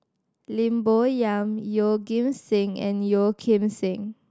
Lim Bo Yam Yeoh Ghim Seng and Yeo Kim Seng